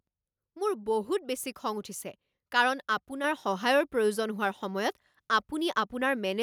মোৰ বহুত বেছি খং উঠিছে কাৰণ আপোনাৰ সহায়ৰ প্ৰয়োজন হোৱাৰ সময়ত আপুনি আপোনাৰ